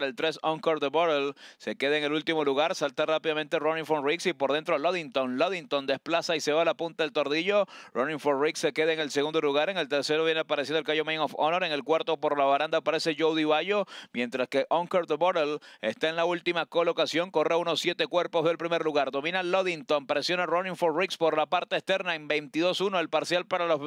el 3 Oncor the Bottle. Se queda en el último lugar. Salta rápidamente Running for Riggs y por dentro Loddington. Loddington desplaza y se va a la punta del tordillo. Running for Riggs se queda en el segundo lugar. En el tercero viene apareciendo el Cayo Main of Honor. En el cuarto por la baranda aparece Joe DiBaggio. Mientras que Encore the Bottle está en la última colocación. Corre unos siete cuerpos del primer lugar. Domina Loddington. Presiona Running for Riggs por la parte externa en 22-1. El parcial para los